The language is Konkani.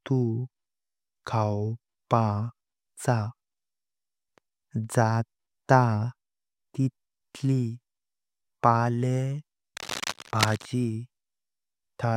खाऊपाचं। जाता तितली पळे भाजी,